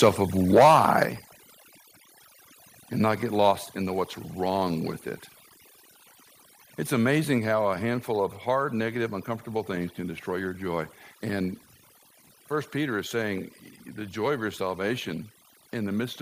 yourself of why and not get lost in the what's wrong with it. It's amazing how a handful of hard, negative, uncomfortable things can destroy your joy. And First Peter is saying the joy of your salvation in the midst